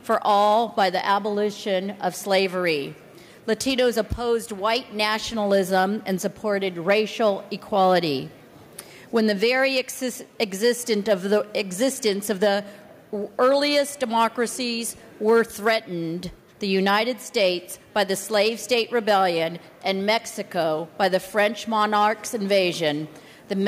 for all by the abolition of slavery. Latinos opposed white nationalism and supported racial equality when the very existent of the existence of the earliest democracies were threatened the United States by the slave state rebellion and Mexico by the French monarch's invasion, the